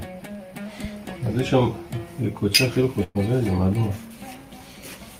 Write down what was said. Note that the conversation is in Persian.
مزهشم یه کوچه خیلی خوشمزه دیگه معلومه